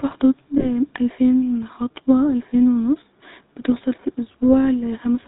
في-حدود الفين خطوه-الفين ونص-بوصل في الاسبوع ل-خمسه